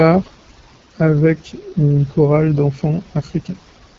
par avec une chorale d'enfants africains.